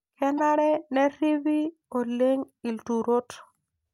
Kenare nerripi naleng' ilturot